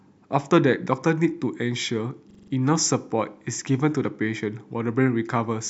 after that doctor need to ensure enough support is given to the patient while the brain recovers